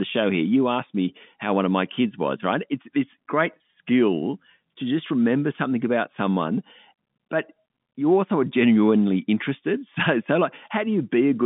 show here, you asked me how one of my kids was, right? It's this great skill to just remember something about someone, but you also are genuinely interested. So, so like, how do you be a